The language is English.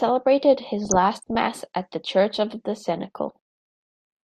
celebrated his last Mass at the Church of the Cenacle.